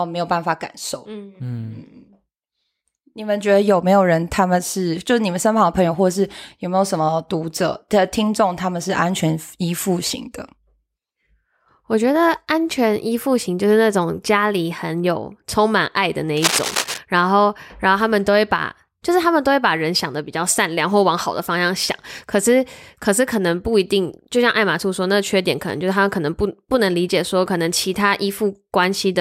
没有办法感受。嗯嗯。你们觉得有没有人？他们是就是你们身旁的朋友，或者是有没有什么读者的听众？他们是安全依附型的。我觉得安全依附型就是那种家里很有充满爱的那一种，然后然后他们都会把，就是他们都会把人想的比较善良，或往好的方向想。可是可是可能不一定，就像艾玛兔说，那缺点可能就是他可能不不能理解说，可能其他依附关系的。